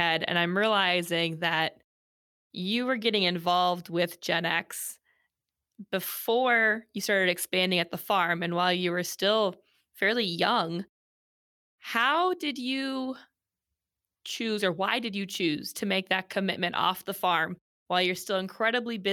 head and I'm realizing that you were getting involved with Genex before you started expanding at the farm and while you were still fairly young. How did you choose or why did you choose to make that commitment off the farm while you're still incredibly